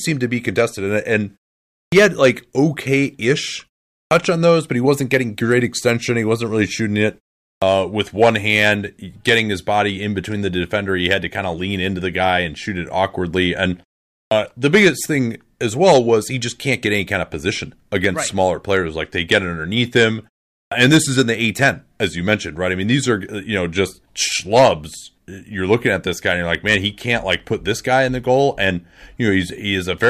seemed to be contested. And, and he had like okay ish touch on those, but he wasn't getting great extension. He wasn't really shooting it uh, with one hand, getting his body in between the defender. He had to kind of lean into the guy and shoot it awkwardly. And uh, the biggest thing as well was he just can't get any kind of position against right. smaller players. Like they get underneath him, and this is in the A10, as you mentioned, right? I mean, these are you know just schlubs. You're looking at this guy, and you're like, man, he can't like put this guy in the goal, and you know he's he is a very